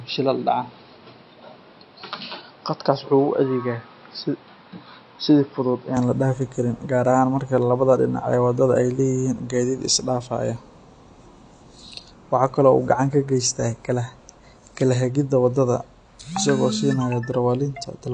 shilal dhaca. Qadkaas waxa uu u adeegaa sidii xuduud aan la dhaafi karin, gaar ahaan marka labada dhinac ee wadadu ay leeyihiin gaadiid isdhaafaya. Waxa kale oo uu gacan ka geystaa kala hagida wadada, isagoo siinaya darawaliinta